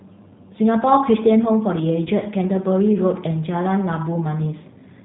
Singapore Christian Home for The Aged Canterbury Road and Jalan Labu Manis